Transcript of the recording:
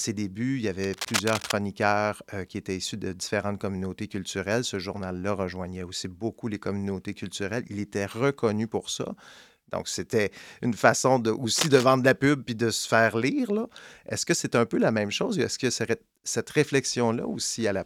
ses débuts, il y avait plusieurs chroniqueurs euh, qui étaient issus de différentes communautés culturelles. Ce journal-là rejoignait aussi beaucoup les communautés culturelles. Il était reconnu pour ça. Donc, c'était une façon de, aussi de vendre la pub puis de se faire lire. Est-ce que c'est un peu la même chose? ou Est-ce que cette réflexion-là aussi à la